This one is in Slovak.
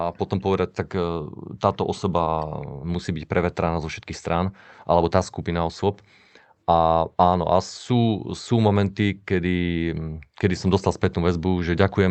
potom povedať, tak e, táto osoba musí byť prevetraná zo všetkých strán, alebo tá skupina osôb. A áno, a sú, sú momenty, kedy, mm, kedy som dostal spätnú väzbu, že ďakujeme,